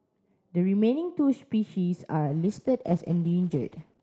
the remaining two species are listed as endangered